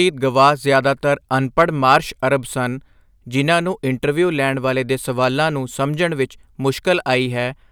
ਗਵਾਹ ਜ਼ਿਆਦਾਤਰ ਅਨਪੜ੍ਹ ਮਾਰਸ਼ ਅਰਬ ਸਨ ਜਿਨ੍ਹਾਂ ਨੂੰ ਇੰਟਰਵਿਊ ਲੈਣ ਵਾਲੇ ਦੇ ਸਵਾਲਾਂ ਨੂੰ ਸਮਝਣ ਵਿੱਚ ਮੁਸ਼ਕਲ ਆਈ ਹੈ